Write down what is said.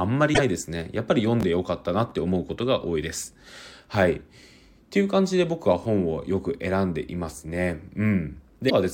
あんまりいですね。やっぱり読んでよかったなって思うことが多いです。はい。っていう感じで僕は本をよく選んでいますね。うん。はです